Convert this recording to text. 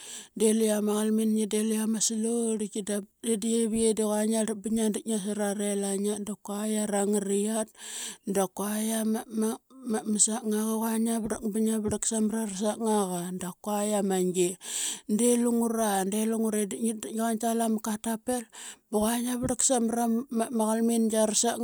De luqia ma qalmingi de luqe ama slorlki dap i divi ye qua ngiarlap ba ngiadik nasara relaingiat da kuai ara ngariqat da kua ama sakngaqa i qua ngia vrlak ba ngia vrlak samra ra sakngaqa da kua yiama gi de lungura. De lungure di qua ngi talama katapel ba qua ngia vrlak samra ma qalmingi ra sakngaqa